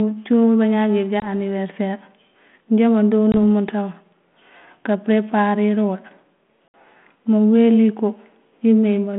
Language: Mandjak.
uncíyun wíbañaan jebëjá aniveser. Injá maando unu mëënţawun káa pëëreparir uwul. Maweli iko iyimee